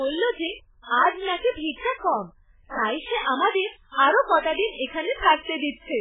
বললো যে আজ নাকি ভিড়টা কম। তাই সে আমাদের আরও কটা দিন এখানে থাকতে দিচ্ছে।